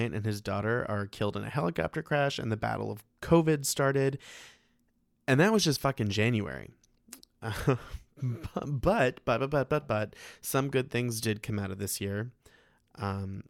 and his daughter are killed in a helicopter crash, and the battle of COVID started. And that was just fucking January. Uh, but, but, but, but, but, but, some good things did come out of this year. Um,